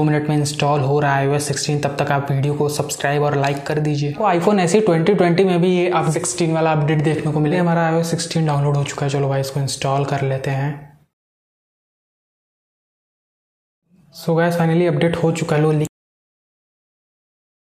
minute में install हो रहा है आई ओ सिक्सटीन तब तक आप वीडियो को सब्सक्राइब और लाइक कर दीजिए तो आईफोन ऐसे ट्वेंटी ट्वेंटी में भी ये आप सिक्सटीन वाला अपडेट देखने को मिले हमारा आई ओ सिक्सटीन डाउनलोड हो चुका है चलो भाई इसको इंस्टॉल कर लेते हैं सो गैस फाइनली अपडेट हो चुका है लो लिख